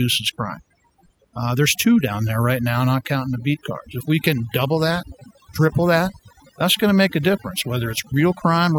reduces crime. Uh, there's two down there right now, not counting the beat cars. If we can double that, triple that, that's going to make a difference, whether it's real crime or